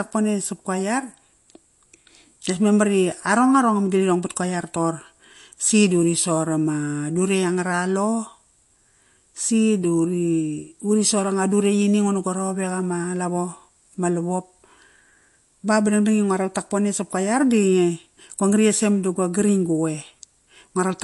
takpone sop ko iar. As memar i arong, arong ama glirong bat qo iar toqor si duriso rama duretk angaralo, si duri uri, uri so ranga duretkini nguna go rovek ama lavo, ma lavop. Ba, ba dangdang i ngo ral Takpone sapko iar di go ngariyesem da go gring gu qoe, ngua ral